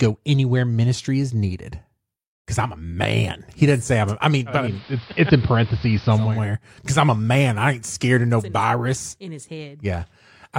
go anywhere ministry is needed because I'm a man. He doesn't say I'm. A, I mean, but I mean, it's it's in parentheses somewhere because I'm a man. I ain't scared of no in virus. His, in his head. Yeah. I